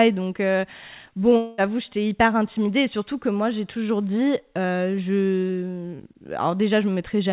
Donc, euh, bon, j'avoue, j'étais hyper intimidée. Et surtout que moi, j'ai toujours dit, je. Alors, déjà, je me mettrai